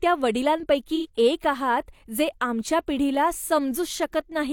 त्या वडिलांपैकी एक आहात जे आमच्या पिढीला समजूच शकत